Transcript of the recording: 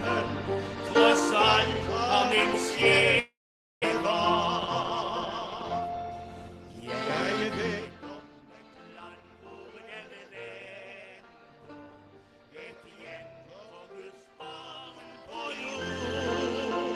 Tross alt har min sjel bevart. Jeg vet om et land hvor dere venter, et hjem for Guds barn på jord.